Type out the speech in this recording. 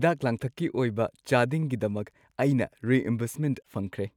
ꯍꯤꯗꯥꯛ-ꯂꯥꯡꯊꯛꯀꯤ ꯑꯣꯏꯕ ꯆꯥꯗꯤꯡꯒꯤꯗꯃꯛ ꯑꯩꯅ ꯔꯤꯢꯝꯕꯔꯁꯃꯦꯟꯠ ꯐꯪꯈꯔꯦ ꯫